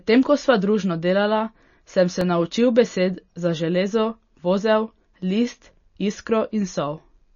Medtem ko sva družno delala, sem se naučil besed za železo, vozel, list, iskro in sol.